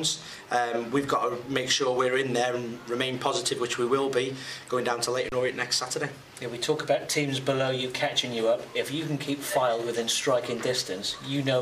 Um, we've got to make sure we're in there and remain positive, which we will be, going down to Leyton Orient next Saturday. Yeah, we talk about teams below you catching you up. If you can keep Fylde within striking distance, you know